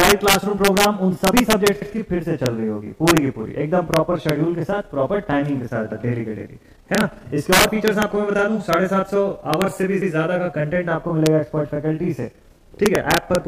live classroom programme उन सभी subjects की फिर से चल रही होगी पूरी की पूरी एकदम प्रॉपर शेड्यूल के साथ प्रॉपर टाइमिंग के साथ डेली के डेली है ना इसके और फीचर्स आपको मैं बता दूं साढ़े सात सौ आवर्स से भी ज्यादा का कंटेंट आपको मिलेगा एक्सपर्ट फैकल्टी से ठीक है ऐप पर